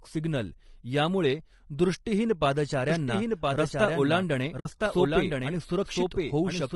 signal यामुळे दृष्टिहीन पादचाऱ्यांना रस्ता ओलांडणे सोपे आणि सुरक्षित होऊ